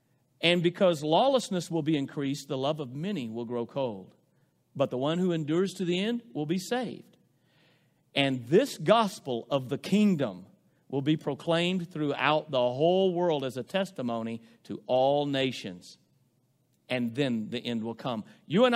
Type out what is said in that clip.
And because lawlessness will be increased, the love of many will grow cold. But the one who endures to the end will be saved. And this gospel of the kingdom will be proclaimed throughout the whole world as a testimony to all nations. And then the end will come. You and